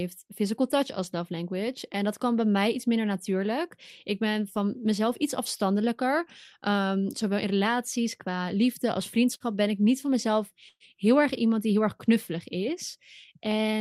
heeft physical touch als love language. En dat kan bij mij iets minder natuurlijk. Ik ben van mezelf iets afstandelijker. Ehm, zowel in relaties, qua liefde als vriendschap ben ik niet van mezelf heel erg iemand die heel erg knuffelig is. En